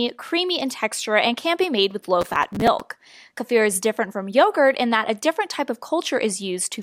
creamy in texture, and can be made with low fat milk. Kefir is different from yogurt in that a different type of culture is used to